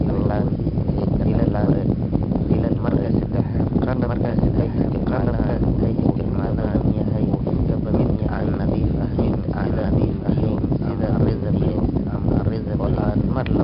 iyo wixii ay ka dhaxleen jiilal hore. Marka saddexaad, qalabka ay isticmaalaan wuxuu inta badan yahay mid aan nadiif ahayn sida mindiyo ama razor blades